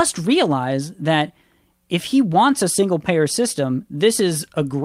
realize that if he wants a single payer system, this is a great